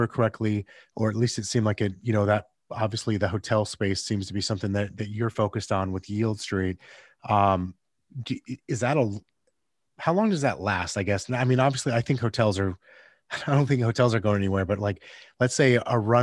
correctly, or at least it seemed like it. You know that obviously the hotel space seems to be something that that you're focused on with Yield Street. Um, do, is that a how long does that last? I guess. I mean, obviously, I think hotels are I don't think hotels are going anywhere, but like, let's say a run